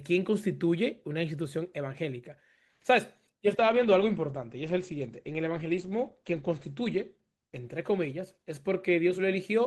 quien constituye una institución evangélica. ¿Sabes? Yo estaba viendo algo importante y es el siguiente. En el evangelismo, quien constituye, entre comillas, es porque Dios lo eligió